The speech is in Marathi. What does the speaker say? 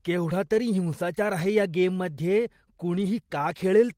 केवढा तरी हिंसाचार आहे ह्या गेममध्ये. कुणीही का खेळेल